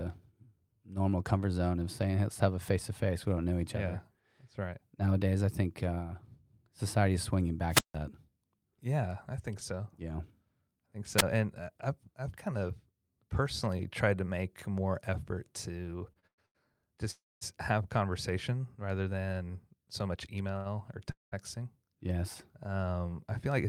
normal comfort zone of saying, "Let's have a face to face. We don't know each other." Yeah, that's right. Nowadays, I think uh, society is swinging back that. Yeah, I think so. Yeah think so. And uh, I've I've kind of personally tried to make more effort to just have conversation rather than so much email or texting. Yes. Um, I feel like it